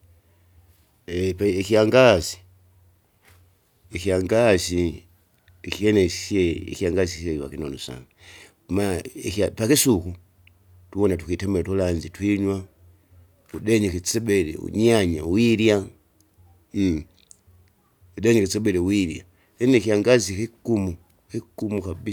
Epi ikyangasi, ikyangasi ikyene siye ikyangasi sieli vakinonu sana, ma ikya pakisuku tuwona tukitemele tulanzi twinywa. Tudenye ikisebele unyanya uwirya, udenge ikisebele wirya, ine ikyangasi kigumu kihgumu kabisa